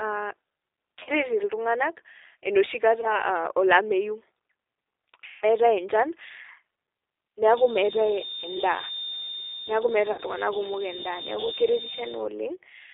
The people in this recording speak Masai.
keret ltunganak enoshi kata aa olameyuameetae echan neaku meeta ltunganak kumok endaa neaku keretisho oleng